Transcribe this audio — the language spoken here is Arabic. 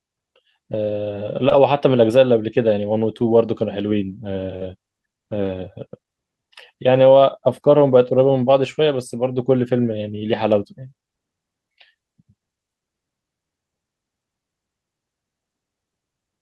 آه، لا وحتى من الاجزاء اللي قبل كده يعني 1 و 2 برضه كانوا حلوين آه، آه، يعني هو افكارهم بقت قريبه من بعض شويه بس برضو كل فيلم يعني ليه حلاوته يعني